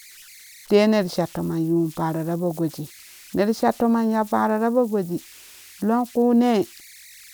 te yeneti sha tomon yunparo ta po goji neri sha toman ya paro tapo goji lonkune